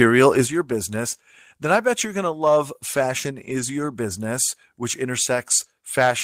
Material is Your Business, then I bet you're going to love Fashion is Your Business, which intersects fashion,